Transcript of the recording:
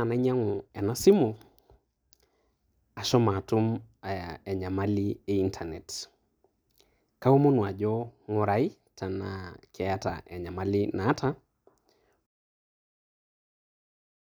nainyang'u ena simu, ashomo atum enyamali e intanet. Kaomonu ajo, ing'urai tanaa keata enyamali naata Naa tenelo neeta nikiliki tanaa